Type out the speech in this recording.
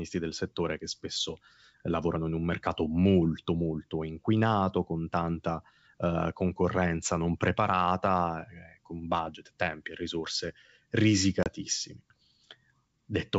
del settore che spesso lavorano in un mercato molto molto inquinato, con tanta eh, concorrenza non preparata, eh, con budget, tempi e risorse risicatissimi. Detto